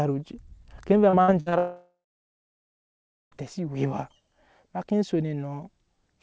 jara oje ke vɛ ma jara eketɛ si we ba ma ke son enɔ